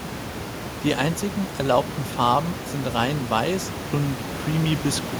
Die einzigen erlaubten Farben sind rein weiß und creamy-biscuit.